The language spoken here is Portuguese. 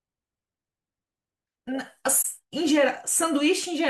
as- em geral, sanduíche em